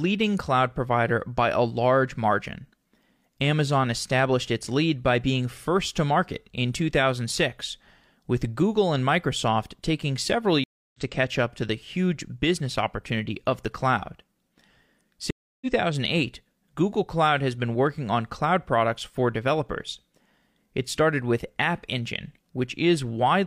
leading cloud provider by a large margin. Amazon established its lead by being first to market in 2006, with Google and Microsoft taking several to catch up to the huge business opportunity of the cloud. Since 2008, Google Cloud has been working on cloud products for developers. It started with App Engine, which is widely